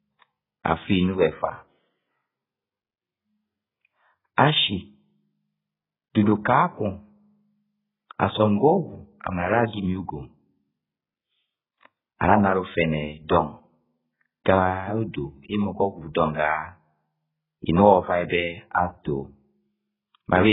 afa Inuk ẹfa, ashi dudu kakọng asọn ga ọgwu abọni ara ga Imi ugom ara anara ufẹn e dọng gaye odo emo go ogwu dọng ga Inuk ovavai bẹ ato ma bẹ